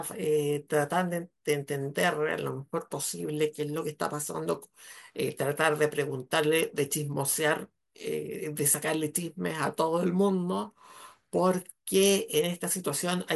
eh, tratar de, de entender lo mejor posible qué es lo que está pasando, eh, tratar de preguntarle, de chismosear, eh, de sacarle chismes a todo el mundo, porque en esta situación hay